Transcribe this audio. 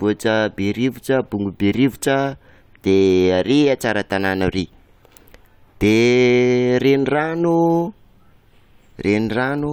bongo Berivotra, de ary a Tsaratanana ary, de renirano, renirano,